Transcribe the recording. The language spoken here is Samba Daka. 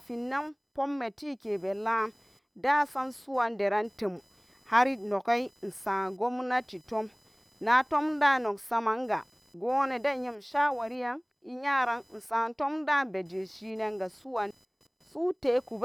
kafinndan pop me tekebelan dasamsuran deran har nok gai sam governah tom tom dan noksamanga gonneden yam sharian inyara samtom dan be jeshinan suteku